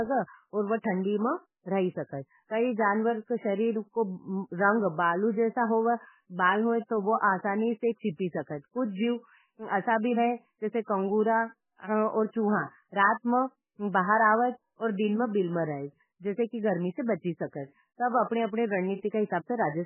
लगे और वो ठंडी में रही सके। कई जानवर का शरीर को रंग, बालु जैसा होगा, बाल होई तो वो आसानी से चिपी सके।